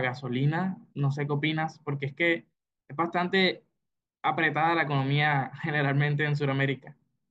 gasolina. No sé qué opinas, porque es que es bastante apretada la economía generalmente en Sudamérica.